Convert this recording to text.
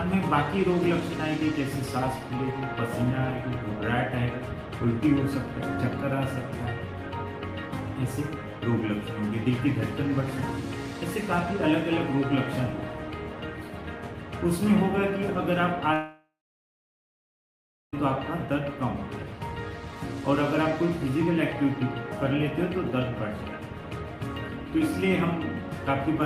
में बाकी रोग लक्षण आएंगे जैसे सांस फूले पसीना आएगी घबराहट आएगी उल्टी हो सकता है चक्कर आ सकता है ऐसे रोग लक्षण होंगे दिल की धड़कन बढ़ सकती ऐसे काफ़ी अलग अलग रोग लक्षण होंगे उसमें होगा कि अगर आप तो आपका दर्द कम होता है और अगर आप कोई फिजिकल एक्टिविटी कर लेते हो तो दर्द बढ़ जाता है तो इसलिए हम काफ़ी